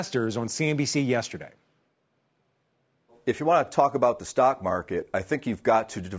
investors on CNBC yesterday. If you want to talk about the stock market, I think you've got to